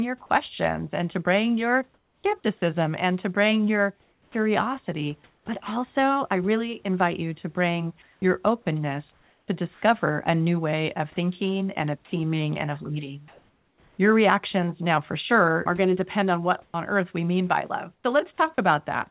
your questions and to bring your skepticism and to bring your curiosity. But also, I really invite you to bring your openness to discover a new way of thinking and of teaming and of leading. Your reactions now, for sure, are going to depend on what on earth we mean by love. So let's talk about that